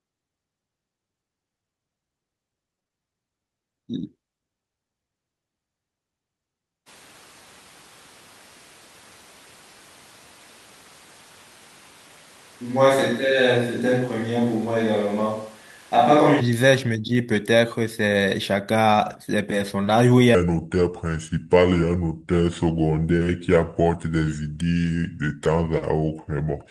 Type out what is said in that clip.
Moi, c'était, c'était une première pour moi également. Après, comme je disais, je me dis peut-être que c'est chacun ses personnages où il y a un auteur principal et un auteur secondaire qui apporte des idées de temps à autre, mais bon,